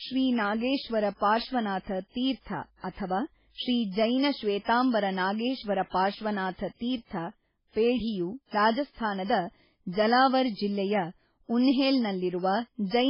ಶ್ರೀ ನಾಗೇಶ್ವರ ಪಾರ್ಶ್ವನಾಥ ತೀರ್ಥ ಅಥವಾ ಶ್ರೀ ಜೈನ ಶ್ವೇತಾಂಬರ ನಾಗೇಶ್ವರ ಪಾರ್ಶ್ವನಾಥ ತೀರ್ಥ ಪೇಢಿಯು ರಾಜಸ್ಥಾನದ ಜಲಾವರ್ ಜಿಲ್ಲೆಯ ಉನ್ಹೇಲ್‌ನಲ್ಲಿರುವ ಜೈನ